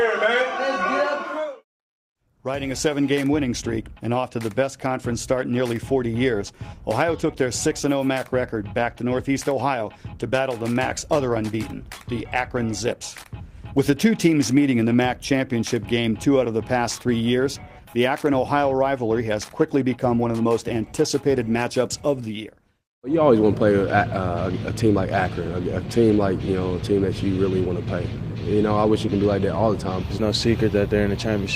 there, man. Riding a seven game winning streak and off to the best conference start in nearly 40 years, Ohio took their 6 0 MAC record back to Northeast Ohio to battle the MAC's other unbeaten, the Akron Zips. With the two teams meeting in the MAC championship game two out of the past three years, the Akron Ohio rivalry has quickly become one of the most anticipated matchups of the year. You always want to play a, a, a team like Akron, a, a, team like, you know, a team that you really want to play. You know, I wish it could be like that all the time. It's no secret that they're in the championship